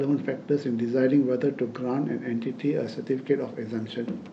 relevant factors in deciding whether to grant an entity a certificate of exemption